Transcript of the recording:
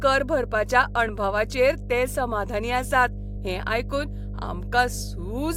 कर भरपाच्या अणभवाचेर ते समाधानी आसात हें आयकून आमकां सू